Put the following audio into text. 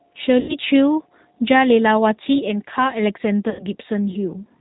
Shirley Chew Jah Lelawati and Carl Alexander Gibson Hill